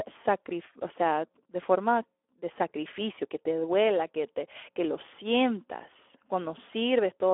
o sea, de forma de sacrificio, que te duela, que, te, que lo sientas, cuando sirves todos